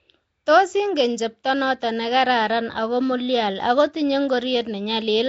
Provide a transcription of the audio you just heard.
Tos ingen cheptonoto negararan ago mulyal agotinyei ngoryet nenyalil